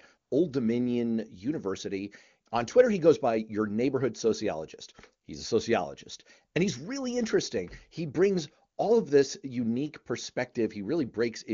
Old Dominion University. On Twitter, he goes by your neighborhood sociologist. He's a sociologist, and he's really interesting. He brings all of this unique perspective. He really breaks